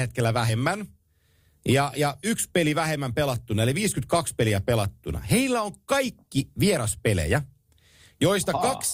hetkellä vähemmän ja, ja yksi peli vähemmän pelattuna, eli 52 peliä pelattuna. Heillä on kaikki vieraspelejä, joista Aha. kaksi